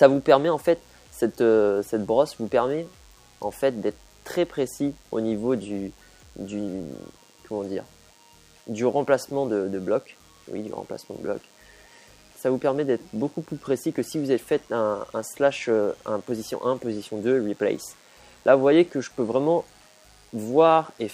vous permet en fait, cette, euh, brosse vous permet en fait d'être très précis au niveau du, comment dire, du remplacement de, de blocs. Oui, du remplacement de blocs vous permet d'être beaucoup plus précis que si vous avez fait un, slash, euh, un position 1, position 2, replace. Là, vous voyez que je peux vraiment voir et